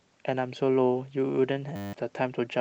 and I'm so low you wouldn't have the time to jump